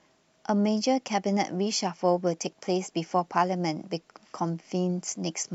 a major Cabinet reshuffle will take place before Parliament reconvenes next